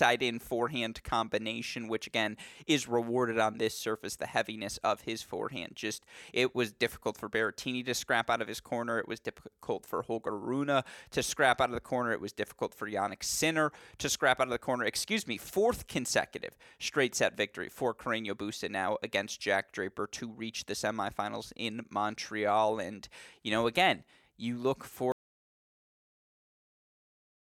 in forehand combination, which again is rewarded on this surface. The heaviness of his forehand just it was difficult for Berrettini to scrap out of his corner. It was difficult for Holger Rune to scrap out of the corner. It was difficult for Jannik Sinner to scrap out of the corner. Excuse me, fourth consecutive straight set victory for Carreño Busta now against Jack Draper to reach the semifinals in Montreal. And, you know, again, you look for perspective.